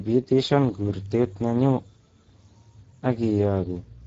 Itibitishan kurtet nenyu akiyoku